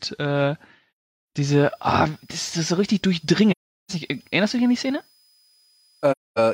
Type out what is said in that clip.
äh, diese, ah, das ist so richtig durchdringend. nicht, erinnerst du dich an die Szene? Äh,